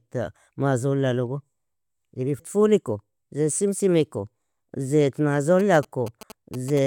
maazola logo. fuliko, zait Simsimiko, zait mazollako,